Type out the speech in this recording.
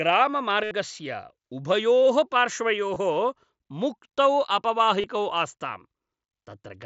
ग्राममार्गस्य उभयोः पार्श्वयोः मुक्तौ अपवाहिकौ आस्ताम्, तत्र